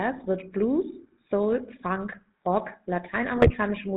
Jazz wird Blues, Soul, Funk, Rock, lateinamerikanische